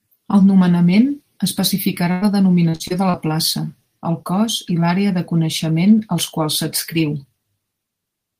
El nomenament especificarà la denominació de la plaça, el cos i l'àrea de coneixement als quals s'adscriu.